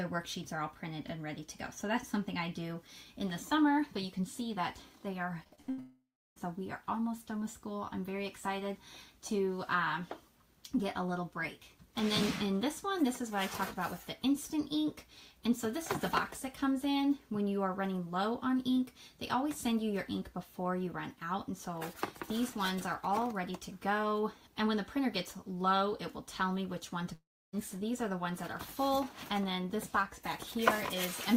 their worksheets are all printed and ready to go. So that's something I do in the summer, but you can see that they are empty so we are almost done with school. I'm very excited to um, get a little break. And then in this one, this is what I talked about with the instant ink. And so this is the box that comes in when you are running low on ink. They always send you your ink before you run out. And so these ones are all ready to go. And when the printer gets low, it will tell me which one to in. So these are the ones that are full. And then this box back here is